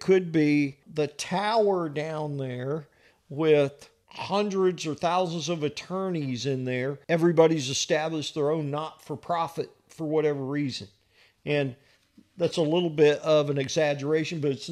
could be the tower down there with hundreds or thousands of attorneys in there. Everybody's established their own not for profit for whatever reason. And that's a little bit of an exaggeration, but it's